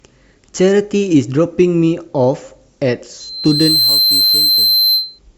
Charity IS dropping Me off At Student Health Centre